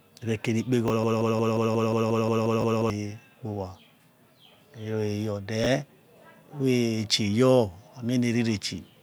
ekehe kiri ikpegoro owa iyor eyor then echieyor ami